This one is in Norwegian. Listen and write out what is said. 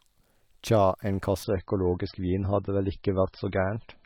Tja, en kasse økologisk vin hadde vel ikke vært så gærent.